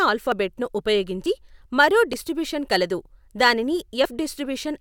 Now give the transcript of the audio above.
alphabet ను ఉపయోగించి మరో డిస్టిబ్యూషన్ కలదు దానిని ఎఫ్ డిస్టిబ్యూషన్